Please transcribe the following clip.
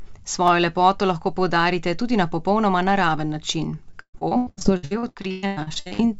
svojo lepoto lahko poudarite tudi na popolnoma naraven način, kako, pa so že odkrile naše in